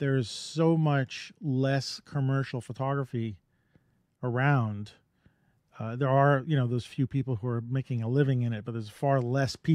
there's so much less commercial photography around uh, there are you know those few people who are making a living in it but there's far less